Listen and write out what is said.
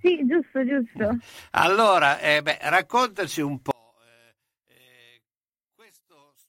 Sì, giusto, giusto. Allora, eh, beh, raccontaci un po' eh, eh, questo